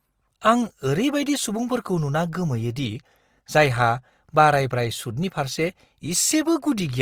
आं ओरैबायदि सुबुंफोरखौ नुना गोमोयो दि जायहा बारायब्राय सुदनि फारसे इसेबो गुदि